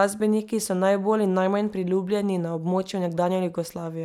glasbeniki so najbolj in najmanj priljubljeni na območju nekdanje Jugoslavije?